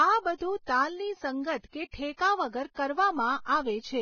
આ બધું તાલની સંગત કે ઠેકા વગર કરવામાં આવે છે.